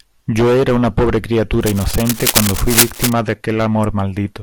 yo era una pobre criatura inocente cuando fuí víctima de aquel amor maldito.